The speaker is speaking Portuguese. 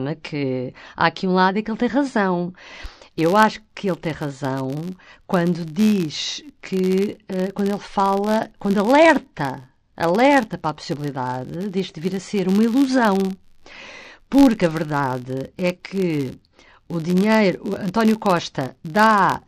que há aqui um lado e que ele tem razão. Eu acho que ele tem razão quando diz que, eh, quando ele fala, quando alerta, alerta para a possibilidade deste vir a ser uma ilusão. Porque a verdade é que o dinheiro, o António Costa dá,